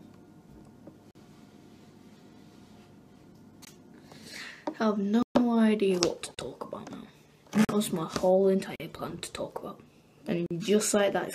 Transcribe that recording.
have no idea what to talk about now. That was my whole entire plan to talk about. And just like that, it's